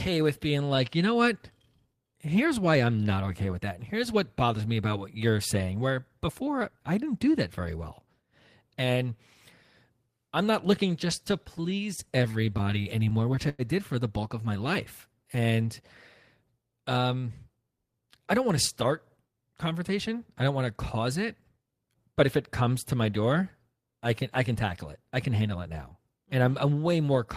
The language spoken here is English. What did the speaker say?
okay with being like, you know what? Here's why I'm not okay with that. And here's what bothers me about what you're saying, where before I didn't do that very well. And I'm not looking just to please everybody anymore, which I did for the bulk of my life. And um, I don't want to start confrontation. I don't want to cause it. But if it comes to my door, I can I can tackle it. I can handle it now. And I'm I'm way more